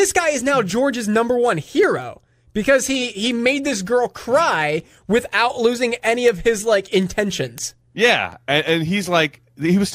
this guy is now George's number one hero because he he made this girl cry without losing any of his like intentions. Yeah, and, and he's like, he was